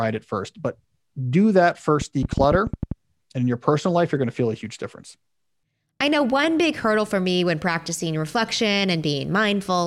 right at first, but do that first declutter, and in your personal life, you're going to feel a huge difference. I know one big hurdle for me when practicing reflection and being mindful